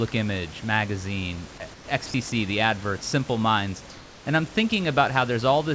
Image, Magazine, XTC, The Adverts, Simple Minds. And I'm thinking about how there's all this